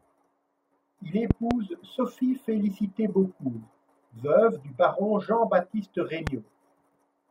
Il épouse Sophie-Félicité Beaucourt, veuve du baron Jean-Baptiste Regnault.